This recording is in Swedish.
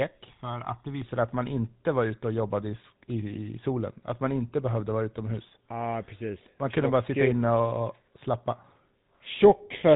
blek för att det visade att man inte var ute och jobbade i, i, i solen. Att man inte behövde vara utomhus. Ja, precis. Man kunde Tjocke. bara sitta inne och slappa. Tjock för